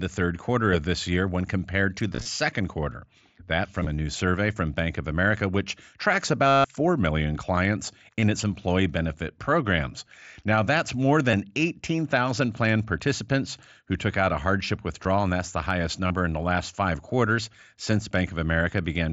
the third quarter of this year when compared to the second quarter. That from a new survey from Bank of America, which tracks about 4 million clients in its employee benefit programs. Now, that's more than 18,000 plan participants who took out a hardship withdrawal, and that's the highest number in the last five quarters since Bank of America began